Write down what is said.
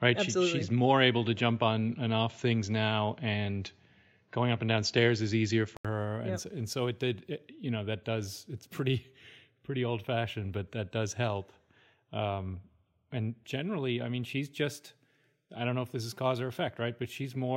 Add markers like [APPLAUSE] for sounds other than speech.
right? Absolutely. She, she's more able to jump on and off things now, and going up and down stairs is easier for her, yep. and, so, and so it did. It, you know, that does. It's pretty, [LAUGHS] pretty old fashioned, but that does help. Um, and generally, I mean, she's just I don't know if this is cause or effect, right? But she's